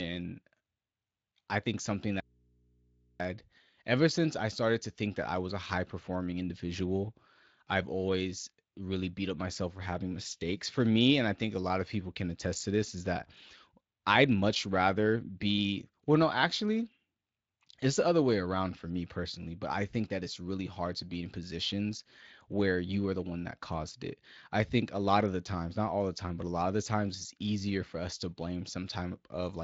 been, I think, something had ever since I started to think that I was a high performing individual. I've always really beat up myself for having mistakes. For me, and I think a lot of people can attest to this, is that I'd much rather be, well, no, actually, it's the other way around for me personally, but I think that it's really hard to be in positions where you are the one that caused it. I think a lot of the times, not all the time, but a lot of the times it's easier for us to blame some type of